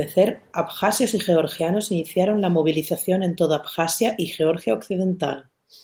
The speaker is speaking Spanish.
atardecer, abjasios y georgianos iniciaron la movilización en toda Abjasia y Georgia occidental.